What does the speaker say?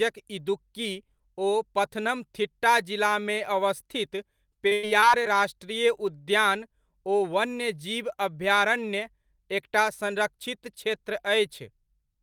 इदुक्की ओ पथनमथिट्टा जिलामे अवस्थित पेरियार राष्ट्रीय उद्यान ओ वन्यजीव अभयारण्य एकटा संरक्षित क्षेत्र अछि।